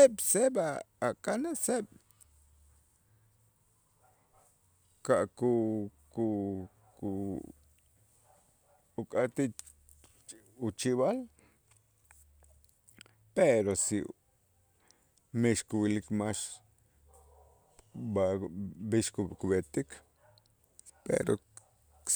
seeb' a'-a' kanej seeb' ka' ku- ku- ku- kuk'atij uchib'al pero si mix kuwilik max b'ix kub'etik pero